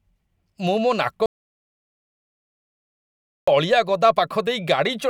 ମୁଁ ମୋ ନାକକୁ ଅଳିଆ ଗଦା ପାଖ ଦେଇ ଗାଡ଼ି